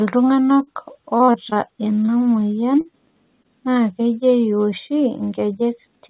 iltunganak oota ena moyian naa kejeyu oshi inkejek